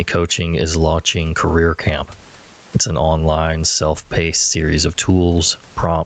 Coaching is launching Career Camp. It's an online, self paced series of tools, prompts,